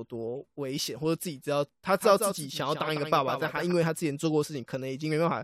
多危险，或者自己知道，他知道自己想要当一个爸爸，但他因为他之前做过事情，可能已经没办法